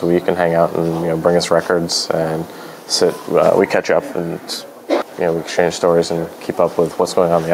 a week and hang out and you know, bring us records and sit. Uh, we catch up and you know, we exchange stories and keep up with what's going on in the